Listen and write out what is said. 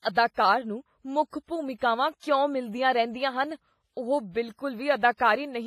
ਅਦਾਕਾਰ ਨੂੰ ਮੁੱਖ ਭੂਮਿਕਾਵਾਂ ਕਿਉਂ ਮਿਲਦੀਆਂ ਰਹਿੰਦੀਆਂ ਹਨ। ਉਹ ਬਿਲਕੁਲ ਵੀ ਅਦਾਕਾਰੀ ਨਹੀਂ